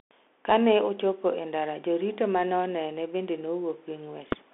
Kane ochopo e ndara jorito mane onene bende nowuok ng'wech.